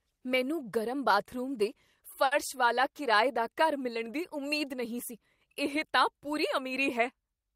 ਮੈਨੂੰ ਗਰਮ ਬਾਥਰੂਮ ਦੇ ਫਰਸ਼ ਵਾਲਾ ਕਿਰਾਏ ਦਾ ਘਰ ਮਿਲਣ ਦੀ ਉਮੀਦ ਨਹੀਂ ਸੀ ਇਹ ਤਾਂ ਪੂਰੀ ਅਮੀਰੀ ਹੈ!